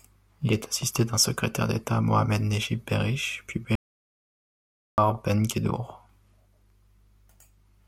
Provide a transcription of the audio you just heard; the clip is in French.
Il est assisté d'un secrétaire d'État, Mohamed Nejib Berriche puis Anouar Ben Gueddour.